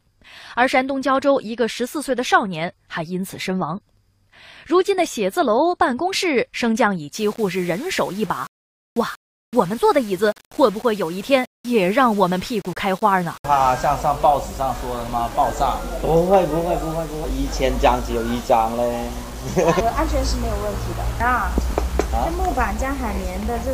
而山东胶州一个十四岁的少年还因此身亡。如今的写字楼、办公室，升降椅几乎是人手一把。哇！我们坐的椅子会不会有一天也让我们屁股开花呢？怕像上报纸上说的吗？爆炸？不会不会不会不会，一千张只有一张嘞。安全是没有问题的啊，这木板加海绵的这